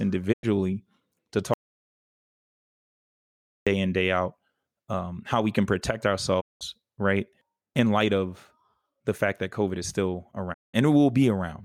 individually to talk day in, day out um, how we can protect ourselves, right? In light of the fact that COVID is still around and it will be around,